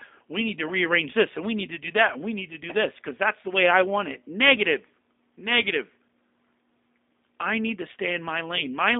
we need to rearrange this and we need to do that and we need to do this because that's the way I want it. Negative. Negative. I need to stay in my lane. My